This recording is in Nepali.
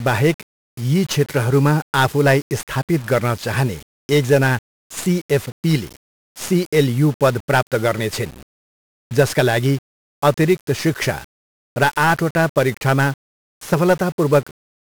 यसबाहेक यी क्षेत्रहरूमा आफूलाई स्थापित गर्न चाहने एकजना सिएफपीले सिएलयू पद प्राप्त गर्नेछिन्, जसका लागि अतिरिक्त शिक्षा र आठवटा परीक्षामा सफलतापूर्वक